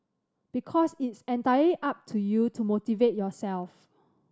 because it's entirely up to you to motivate yourself